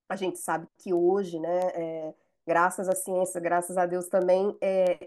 A gente sabe que hoje, né, é, graças à ciência, graças a Deus também, é,